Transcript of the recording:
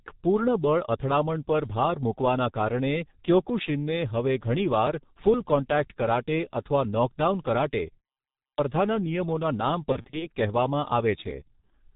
પૂર્ણ બળ અથડામણ પર ભાર મૂકવાના કારણે ક્યોકુશિનને હવે ઘણીવાર ફૂલ કોન્ટેક્ટ કરાટે અથવા નોકડાઉન કરાટે, સ્પર્ધાના નિયમોના નામ પરથી, કહેવામાં આવે છે.